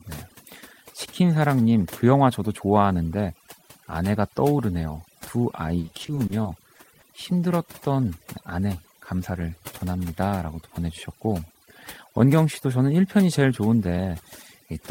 네. 치킨 사랑님, 그 영화 저도 좋아하는데 아내가 떠오르네요. 두 아이 키우며 힘들었던 아내 감사를 전합니다. 라고 또 보내주셨고, 원경 씨도 저는 1편이 제일 좋은데,